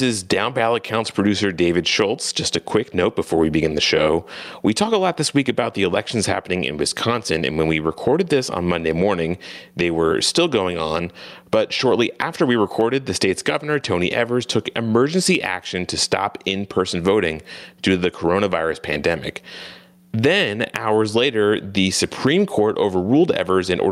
is Down Ballot Counts producer David Schultz. Just a quick note before we begin the show. We talk a lot this week about the elections happening in Wisconsin, and when we recorded this on Monday morning, they were still going on. But shortly after we recorded, the state's governor, Tony Evers, took emergency action to stop in person voting due to the coronavirus pandemic. Then, hours later, the Supreme Court overruled Evers and